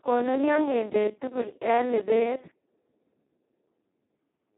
Konunyo nge'dek tugul en iber.